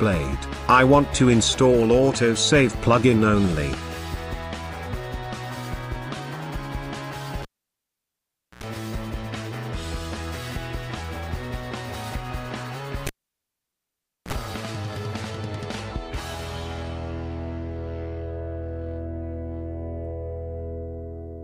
displayed. I want to install autosave plugin only.